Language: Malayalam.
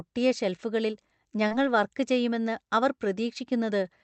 പൊട്ടിയ ഷെൽഫുകളിൽ ഞങ്ങൾ വർക്ക് ചെയ്യുമെന്ന് അവർ പ്രതീക്ഷിക്കുന്നത്